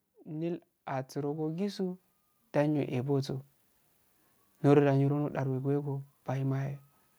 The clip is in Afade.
nil asurogo jusu danyo eboso nyiroda inyiro nodarboyego bahe maye.